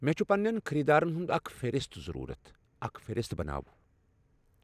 مے چُِھ پنٛنٮ۪ن خٔریٖدارن ہُند اکھ فہرست ضرورت، اکھ فہرست بناو۔